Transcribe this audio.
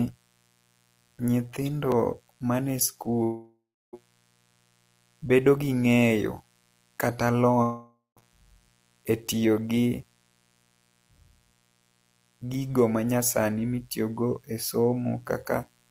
nyithindio man e skul bedo gi ng'eyo kata lony e tiyo gi gigi ma nyasani mi itiyo go e simo kaka